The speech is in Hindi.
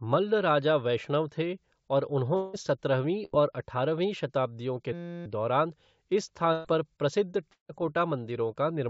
मल्ल राजा वैष्णव थे और उन्होंने सत्रहवीं और अठारहवीं शताब्दियों के दौरान इस स्थान पर प्रसिद्ध टेराकोटा मंदिरों का